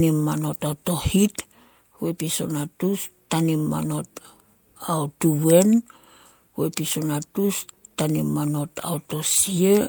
tanim o manot ao tohit, huepis o natus tanim o manot ao tuwen, huepis o natus tanim o manot ao tosia,